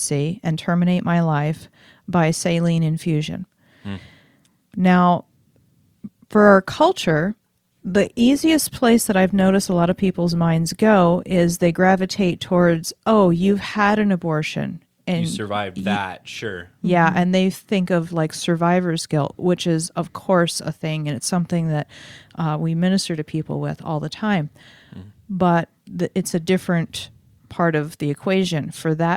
and terminate my life by saline infusion. Mm. Now, for our culture, the easiest place that I've noticed a lot of people's minds go is they gravitate towards, oh, you've had an abortion. And you survived that, sure. Yeah, mm-hmm. and they think of like survivor's guilt, which is, of course, a thing, and it's something that uh, we minister to people with all the time. Mm. But it's a different part of the equation. For that